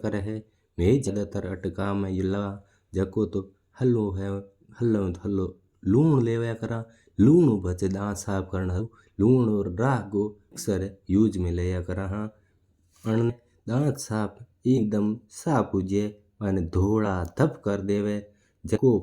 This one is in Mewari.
करया है दांत इनू साफ होया करया है। कै ही अलग-अलग प्रकार का दंतमंजन आऊंवा दो गा है ज्यान कोलगेट, पेप्सोडेंट, क्लोज़अप, और घणी ही